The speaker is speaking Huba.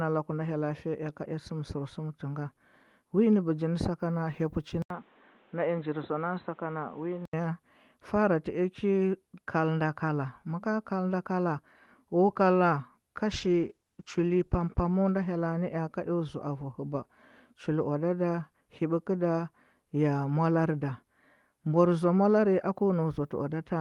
na laku na hye ll fiya ea sɚm sum ti nga wi nɚ bɚgi sakana hya puchi na na ea njir zoa nanɚ sakana wi naya fara tɚ ea ki kal nda kala ma ka kal nda kala o kala ka shi choli da pam pamu nda hydla nɚ ea ka ea zoa avu hɚba chu owada da, hɚbɚkɚu da ya molarɚ da mbor ȝoa molarɚ ako nau zaati owada